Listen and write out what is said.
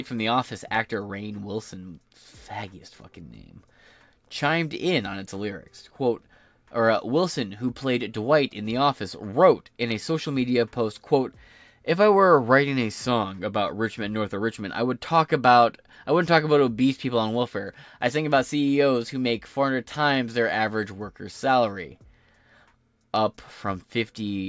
from The Office actor Rainn Wilson, faggiest fucking name, chimed in on its lyrics. Quote, or uh, Wilson, who played Dwight in The Office, wrote in a social media post, quote, if I were writing a song about Richmond, north of Richmond, I would talk about I wouldn't talk about obese people on welfare. I think about CEOs who make 400 times their average worker's salary, up from 50